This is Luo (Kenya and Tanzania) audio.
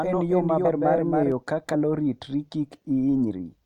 Mano en yo maber mar ng'eyo kaka inyalo ritri kik hinyri.